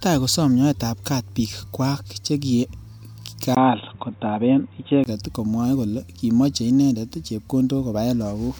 kosom nyoetab kaat bik kwak che ki kaal kotaben icheket komwae kole kimache inendet chepkondok kobae lagok